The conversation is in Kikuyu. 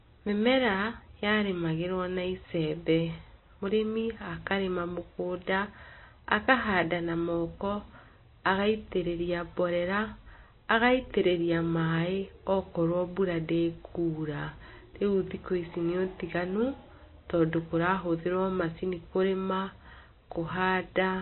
mĩmera yarĩmagĩrwo na icembe, mũrĩmi akarĩma mũgũnda akahanda na moko, agaitĩrĩraa mborere agaitĩrĩria mborera maĩ akorwo mbura ndĩkura, rĩu thukũ ici nĩ ũtiganu tondũ kũrahũthĩrwo macini kũrĩma, kũrĩma